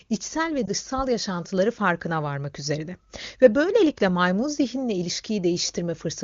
içsel ve dışsal yaşantıları farkına varmak üzerine. Ve böylelikle maymun zihinle ilişkiyi değiştirme fırsatı